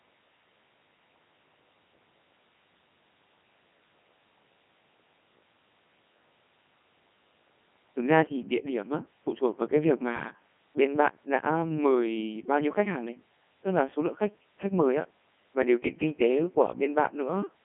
thực ra thì địa điểm á, phụ thuộc vào cái việc mà bên bạn đã mời bao nhiêu khách hàng này, tức là số lượng khách khách mời á và điều kiện kinh tế của bên bạn nữa.